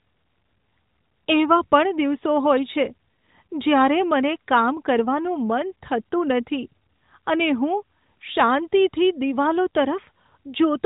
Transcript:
એવા પણ દિવસો હોય છે, જ્યારે મને કામ કરવાનું મન થતું નથી અને હું શાંતિથી દિવાલો તરફ જોતો